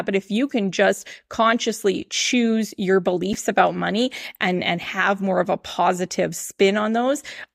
But if you can just consciously choose your beliefs about money and, and have more of a positive spin on those,